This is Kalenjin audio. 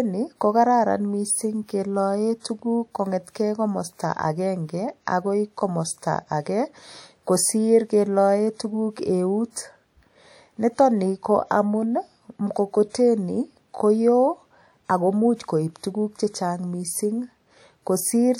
ko kararan mising' keloe tuguk kong'etkei komosta agenge akoi komosta age kosir keloe tuguk eut nitoni ko amun mkokoteni koyo akomuch koib tuguk chechang' mising' kosir